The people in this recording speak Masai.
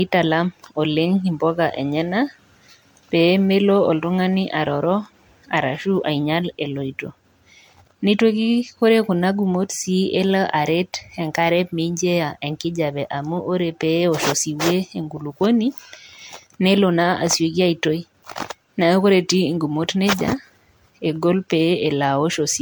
nitalam oleng' impoka enyenak pee melo oltung'ani aroro, arashu ainyal eloito. Nitoki ore kuna gumot sii, elo aret enkare mincho eya enkipape nkijape amu ore pee ewosh osiwuo enkulukoni, nelo naa aisioki aitoi, neeku ore etii ing'umot neija egol pee elo awosh